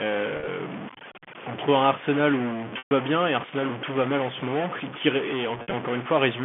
entre un Arsenal où tout va bien et Arsenal où tout va mal en ce moment, qui, est, encore une fois résumé